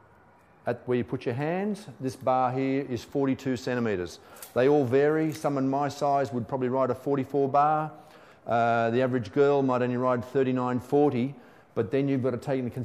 at where you put your hands. This bar here is 42 centimetres. They all vary. Someone my size would probably ride a 44 bar. Uh, the average girl might only ride 39, 40. But then you've got to take into